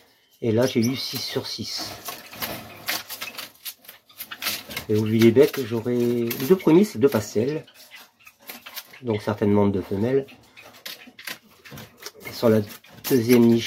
Et là, j'ai eu 6 sur 6. Et au vu j'aurai les deux premiers, c'est deux pastels. Donc certainement deux femelles. sur la deuxième nichée,